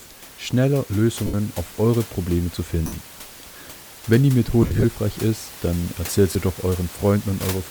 schneller Lösungen auf eure Probleme zu finden. Wenn die Methode hilfreich ist, dann erzählt sie doch euren Freunden und eurer